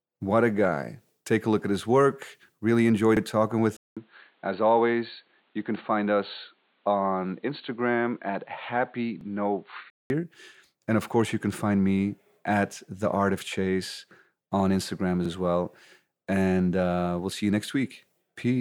What a guy. Take a look at his work. Really enjoyed talking with him. As always, you can find us on Instagram at Happy No Fear. And of course, you can find me at The Art of Chase on Instagram as well. And uh, we'll see you next week.